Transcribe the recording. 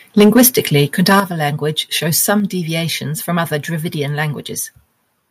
Linguistically, Kodava language shows some deviations from other Dravidian languages.